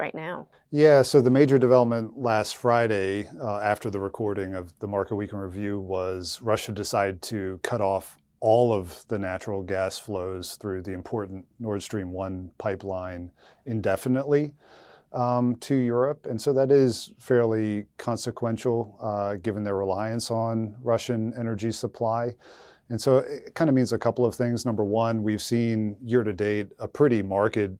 right now? Yeah, so the major development last Friday, uh, after the recording of the Market Week in Review, was Russia decided to cut off all of the natural gas flows through the important Nord Stream One pipeline indefinitely um, to Europe, and so that is fairly consequential uh, given their reliance on Russian energy supply. And so it kind of means a couple of things. Number one, we've seen year to date a pretty marked